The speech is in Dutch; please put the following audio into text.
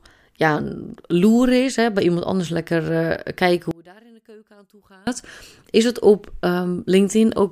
ja, loer is, hè, bij iemand anders lekker eh, kijken hoe het daar in de keuken aan toe gaat, is het op ehm, LinkedIn ook